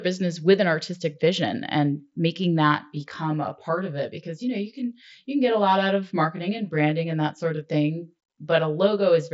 business with an artistic vision and making that become a part of it because you know you can you can get a lot out of marketing and branding and that sort of thing but a logo is